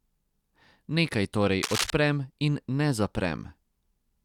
Nekaj torej odprem in ne zaprem.